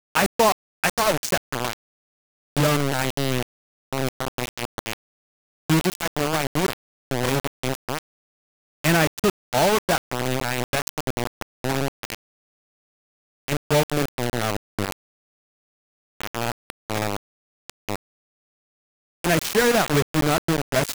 I thought I, thought I was set for life. Young, naive, 20 something Anthony, he just had no idea the way that things worked. And I took all of that money and I invested it into one idea. And 12 months later, I was broke and I lost it all again. And I share that with you not to impress